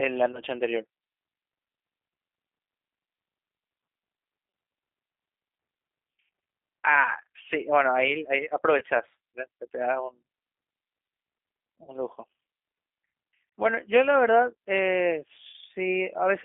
en la noche anterior. Ah, sí, bueno, ahí, ahí aprovechás, ¿verdad? Te pegas un, un lujo. Bueno, yo la verdad, eh, sí, a veces